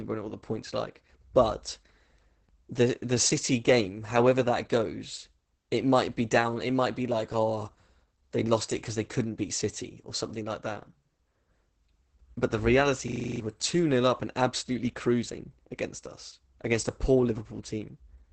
didn't know what the points like. But the the City game, however that goes, it might be down. It might be like, oh, they lost it because they couldn't beat City or something like that. But the reality were 2 0 up and absolutely cruising against us, against a poor Liverpool team.